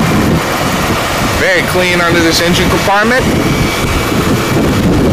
Very clean under this engine compartment.